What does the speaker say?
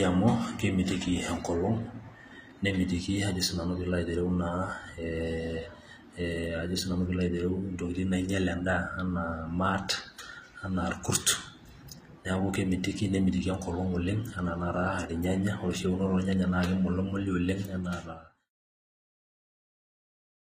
amu kemitiki enkolong nemetiki ee ee ajo naasiinanu peilo aitereu eee ajo naa sinanu peilo aitereu intokitin naainyial endaa enaa imaat enaa irkurt neeku kemitiki nemitiki enkolong oleng enaa tenakata irnyanya ore oshi irnyanya na keimulumuli oleng enaetaa Green houses naa ore ena toki naji